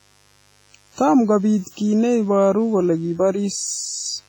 Tom kopit kiy neiboru kole kibaris